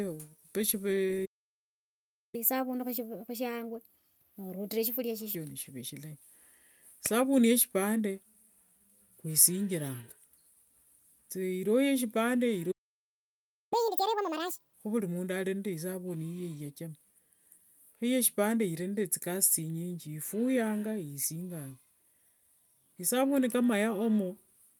okhupe khushiangu norutira shifuria shishio nishiva shilai. Isabuni yeshipande, khwishinjiranga. Iliwo ya sipande iliwo yindi thiarevuamo marashi. Khuvukli mundu alina isabuni yiye iyachama. Khiye sipande ilinende thikasi thinyingi. Ifuyanga, isinganga. Isabuni kana ya omo,